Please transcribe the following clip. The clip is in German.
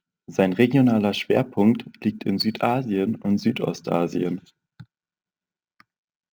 Sein regionaler Schwerpunkt liegt in Südasien und Südostasien.